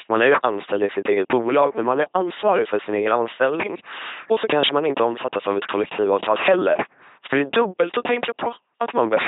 man är ju anställd i sitt eget bolag, men man är ansvarig för sin egen anställning. Och så kanske man inte omfattas av ett kollektivavtal heller. Så blir det dubbelt att tänka på. Att man